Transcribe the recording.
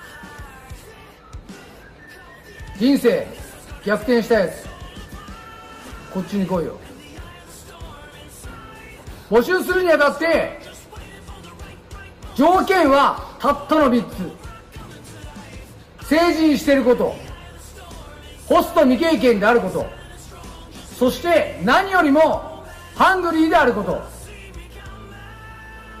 人生逆転したやつこっちに来いよ募集するにあたって条件はたったの3つ成人していることホスト未経験であることそして何よりもハングリーであること